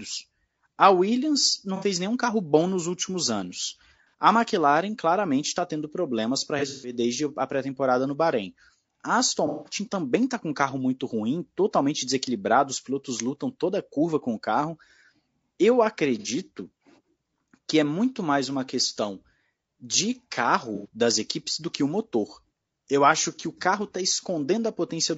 A Williams não fez nenhum carro bom nos últimos anos. A McLaren claramente está tendo problemas para resolver desde a pré-temporada no Bahrein. A Aston também está com um carro muito ruim, totalmente desequilibrado, os pilotos lutam toda curva com o carro. Eu acredito que é muito mais uma questão de carro das equipes do que o motor. Eu acho que o carro está escondendo a potência